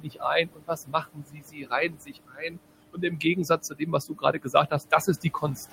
nicht ein. Und was machen sie? Sie reihen sich ein. Und im Gegensatz zu dem, was du gerade gesagt hast, das ist die Konstanz,